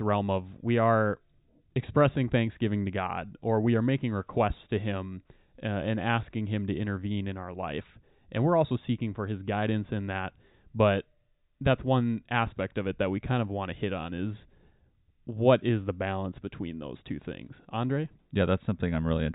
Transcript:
realm of we are expressing thanksgiving to God or we are making requests to Him uh, and asking Him to intervene in our life. And we're also seeking for His guidance in that. But that's one aspect of it that we kind of want to hit on is what is the balance between those two things andre yeah that's something i'm really